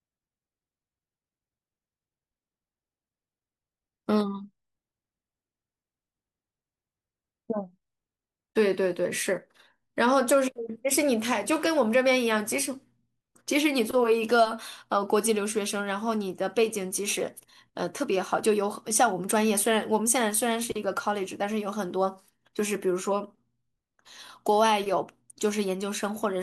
嗯，对，对对对，是。然后就是，即使你太，就跟我们这边一样，即使即使你作为一个呃国际留学生，然后你的背景即使呃特别好，就有像我们专业，虽然我们现在虽然是一个 college，但是有很多就是比如说。国外有就是研究生或者